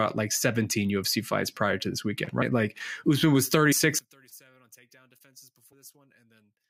like 17 UFC fights prior to this weekend, right? Like Usman was 36 of 37 on takedown defenses before this one, and then